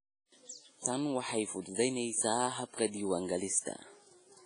Tani waxay fududaynaysaa habka diiwaangelinta.